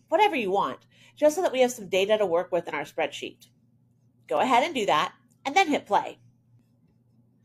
whatever you want, just so that we have some data to work with in our spreadsheet. Go ahead and do that, and then hit play.